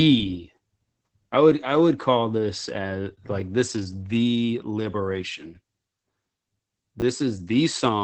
The I would I would call this as like this is the liberation. This is the song